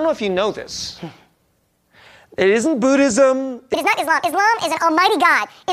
know if you know this. It isn't Buddhism, it is not Islam. Islam is an almighty God.